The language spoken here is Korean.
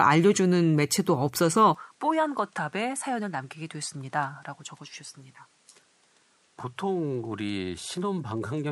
알려주는 매체도 없어서 뽀얀 거탑에 사연을 남기게 됐습니다. 라고 적어주셨습니다. 보통 우리 신혼 방광염이라고